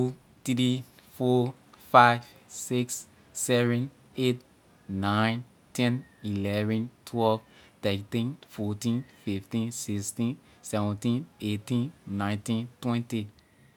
three, four, five, six, seven, eight, nine, ten, eleven, twelve, thirteen, fourteen, fifteen, sixteen, seventeen, eighteen, nineteen, twenty,